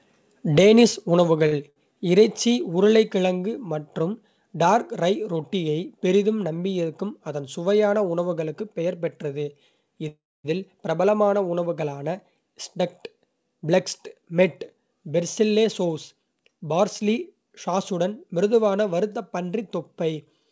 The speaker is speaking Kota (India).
டேனிஷ் உணவுகள், இறைச்சி, உருளைக்கிழங்கு மற்றும் டார்க் ரை ரொட்டியை பெரிதும் நம்பியிருக்கும் அதன் சுவையான உணவுகளுக்கு பெயர் பெற்றது. இதில் பிரபலமான உணவுகளான "ஸ்டெக்ட் ஃப்ளெஸ்க் மெட் பெர்சில்லெசோவ்ஸ் பார்ஸ்லி சாஸுடன் மிருதுவான வறுத்த பன்றி தொப்பை.